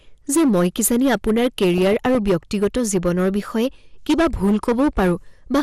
যে মই কিজানি আপোনাৰ কেৰিয়াৰ আৰু ব্যক্তিগত জীৱনৰ বিষয়ে কিবা ভুল ক'বও পাৰো বা